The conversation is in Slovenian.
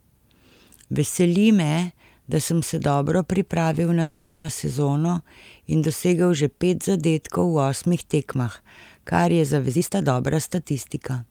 Veseli me, da sem se dobro pripravil na sezono in dosegel že pet zadetkov v osmih tekmah, kar je za vezista dobra statistika.